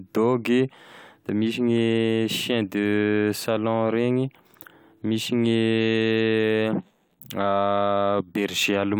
bulldogy, misy gne chien de salon regny misy gne berger